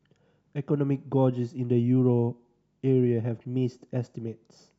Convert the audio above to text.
economic gauges in the euro area have missed estimates